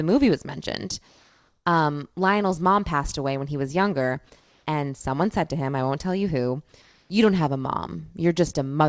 movie was mentioned. Um, Lionel's mom passed away when he was younger, and someone said to him, I won't tell you who, you don't have a mom. You're just a motherless